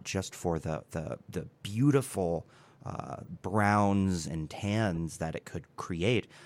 just for the, the, the beautiful uh, browns and tans that it could create,